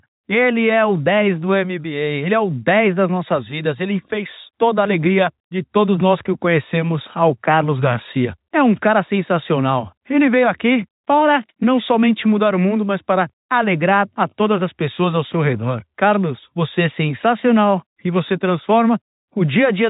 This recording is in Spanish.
ele é o 10 do MBA, ele é o 10 das nossas vidas, ele fez toda a alegria de todos nós que o conhecemos ao Carlos Garcia. É um cara sensacional. Ele veio aqui para não somente mudar o mundo, mas para alegrar a todas as pessoas ao seu redor. Carlos, você é sensacional e você transforma o dia a dia